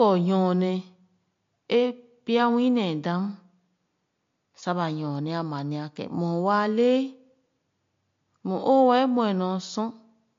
kɔ nyorne ē pya nwii nee-dam sa ba nyornee mama kén mɛ waale mɛ wɛɛ muɛ naa o sor